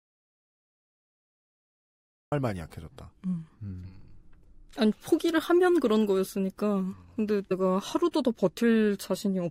많이 약해졌다. 음. 음. 아니 포기를 하면 그런 거였으니까. 근데 제가 하루도 더 버틸 자신이